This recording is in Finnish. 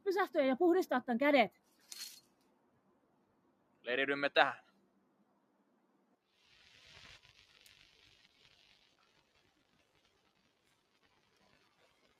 pysähtyä ja puhdistaa tämän kädet. Leiriydymme tähän.